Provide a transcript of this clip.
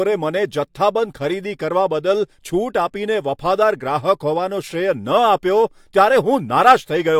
મને જથ્થાબંધ ખરીદી કરવા બદલ છૂટ આપીને વફાદાર ગ્રાહક હોવાનો શ્રેય ન આપ્યો ત્યારે હું નારાજ થઈ ગયો